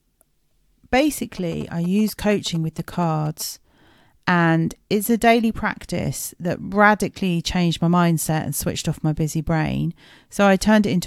basically, I use coaching with the cards, and it's a daily practice that radically changed my mindset and switched off my busy brain. So I turned it into